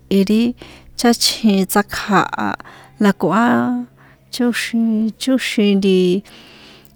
ri cháchjina tsakja a la ko á chóxin chóxin nti